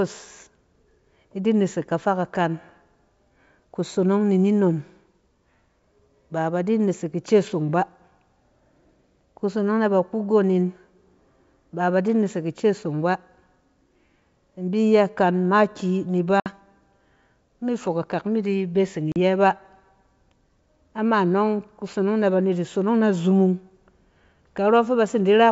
idi nesek kafa kakan kusonong ni ni nnon, ba ba di nesek ice song ba. Kusonong na ba kugon nin ba ba di nesek ice song ba. In bi iyɛ kan makiyi ni iba, imi fok akak mi di beseng iyɛ ba. Ama nↄng, kusonong na ba net isonong na zumung, karↄ ng fɛ ba tsin di ra